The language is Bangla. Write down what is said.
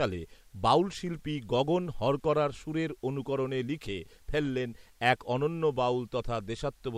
সালে বাউল শিল্পী গগন হরকরার সুরের অনুকরণে লিখে ফেললেন এক অনন্য বাউল তথা দেশাত্মবোধক